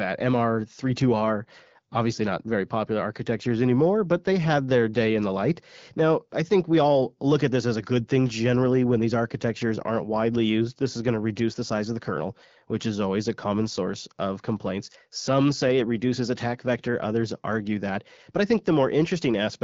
that. M32R, obviously not very popular architectures anymore, but they had their day in the light. Now, I think we all look at this as a good thing generally when these architectures aren't widely used. This is going to reduce the size of the kernel, which is always a common source of complaints. Some say it reduces attack vector, others argue that. But I think the more interesting aspect